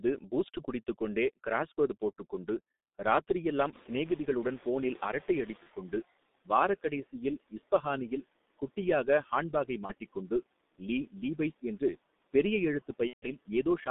boost குடித்துக் கொண்டே crossword போட்டுக் கொண்டு ராத்திரி எல்லாம் சிநேகிதிகளுடன் போனில் அரட்டை அடித்துக் கொண்டு வாரக்கடைசியில் இஸ்ப்ஹானியில் குட்டியாக ஹாண்ட்பேக்கை மாட்டிக்கொண்டு லீ லிவைஸ் என்று பெரிய எழுத்து பைகளில் ஏதோ